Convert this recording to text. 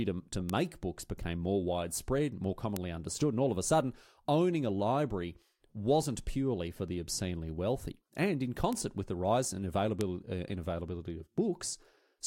to, to make books became more widespread, more commonly understood. And all of a sudden, owning a library wasn't purely for the obscenely wealthy. And in concert with the rise in, availability, uh, in availability of books,